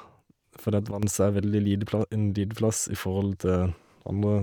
Fordi at Vanse er veldig lite pla en liten plass i forhold til andre.